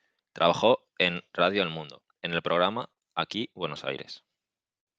Trabajó en Radio El Mundo en el programa "Aquí... Buenos Aires!!